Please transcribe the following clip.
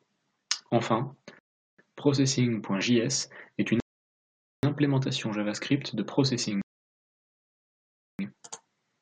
Enfin, Processing.js est une implémentation JavaScript de Processing.